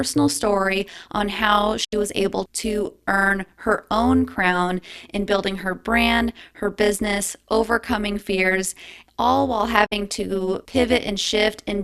personal story on how she was able to earn her own crown in building her brand, her business, overcoming fears, all while having to pivot and shift in